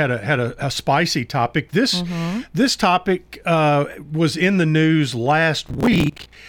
had a had a, a spicy topic. This mm-hmm. this topic uh, was in the news last week,